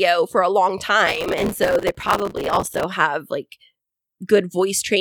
for a long time. And so they probably also have like good voice training.